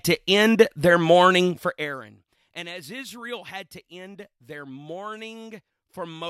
to end their mourning for Aaron, and as Israel had to end their mourning for